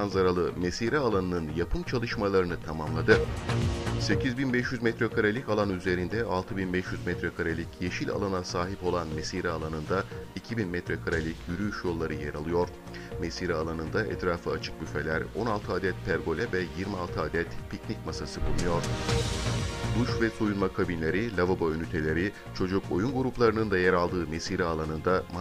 manzaralı mesire alanının yapım çalışmalarını tamamladı. 8500 metrekarelik alan üzerinde 6500 metrekarelik yeşil alana sahip olan mesire alanında 2000 metrekarelik yürüyüş yolları yer alıyor. Mesire alanında etrafı açık büfeler, 16 adet pergole ve 26 adet piknik masası bulunuyor. duş ve soyunma kabinleri, lavabo üniteleri, çocuk oyun gruplarının da yer aldığı mesire alanında